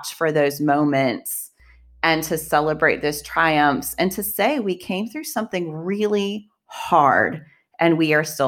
for those moments and to celebrate those triumphs and to say we came through something really hard and we are still